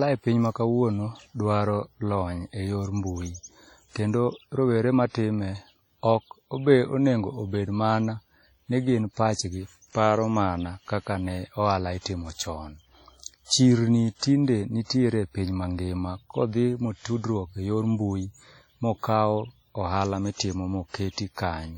e piny ma kawuono dwaro lony e yor mbui, kendo rowere ma time ok obe onego obed mana ni gin pachgi paro mana kaka ne oala itimo chon. Chirni tinde nitiere e piny ma ngima, kodhi motudruok e yor mbui mokaw ohala mitimo moket kanyo.